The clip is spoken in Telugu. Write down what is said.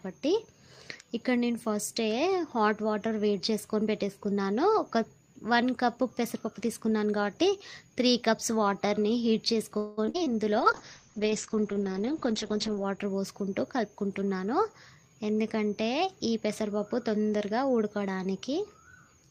కాబట్టి ఇక్కడ నేను ఫస్టే హాట్ వాటర్ వేడి చేసుకొని పెట్టేసుకున్నాను ఒక వన్ కప్పు పెసరపప్పు తీసుకున్నాను కాబట్టి త్రీ కప్స్ వాటర్ని హీట్ చేసుకొని ఇందులో వేసుకుంటున్నాను కొంచెం కొంచెం వాటర్ పోసుకుంటూ కలుపుకుంటున్నాను ఎందుకంటే ఈ పెసరపప్పు తొందరగా ఉడకడానికి